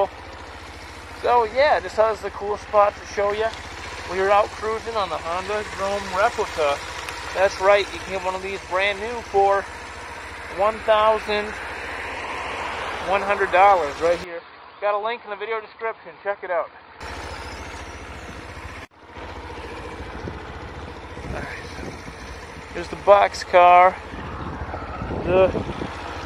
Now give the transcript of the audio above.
So, yeah, this is the cool spot to show you. We are out cruising on the Honda Grom replica. That's right, you can get one of these brand new for $1,100 right here. Got a link in the video description. Check it out. Right. Here's the box car. The,